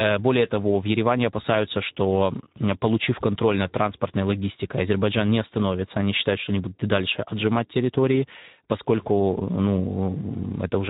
Э, более того, в Ереване опасаются, что получив контроль над транспортной логистикой, Азербайджан не остановится. Они считают, что они будут и дальше отжимать территории, поскольку ну, это уже